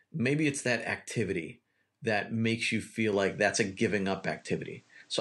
maybe it's that activity that makes you feel like that's a giving up activity so